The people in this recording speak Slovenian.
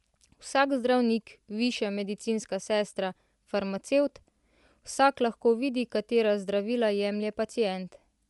Vsak zdravnik, višja medicinska sestra, farmacevt, vsak lahko vidi, katera zdravila jemlje pacient.